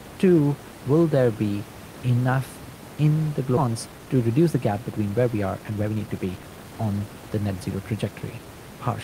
two, will there be enough in the global response to reduce the gap between where we are and where we need to be on the net zero trajectory. Partial